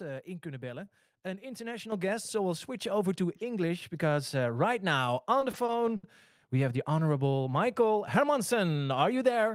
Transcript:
uh, in kunnen bellen. An international guest, so we'll switch over to English because eh, right now on the phone we have the honorable Michael Hermansen. Are you there?